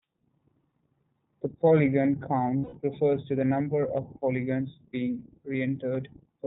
The "polygon count" refers to the number of polygons being rendered